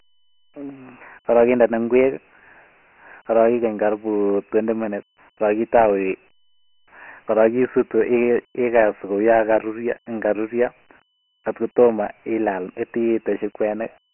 korook indene ing'wek, korok ikany karipu twendi minits, korok itau ii korok isutu, ii- iikas ko uu yo karuryo ng'aruryo. kot ko toma ilal ititeshi kwenik